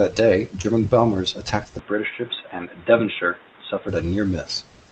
that day, German bombers attacked the British ships and "Devonshire" suffered a near-miss.